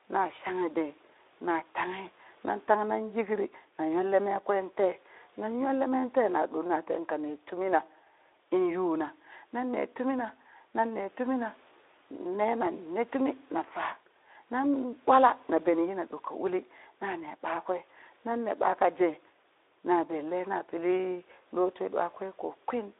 na shanghe de na tanghe nan tang nan yikri na nyolle mee kwente nan nyolle mee kwente na ɗorna ten kane tumi na in yuna nanne tumina nan nee tumi nee nan ne tumi na fa na ɓwala na bene yikna ɗo ka uli nane ɓakwe nanne ɓaka je na ɓenle na pili lotwi ɗwa kwe ko kwin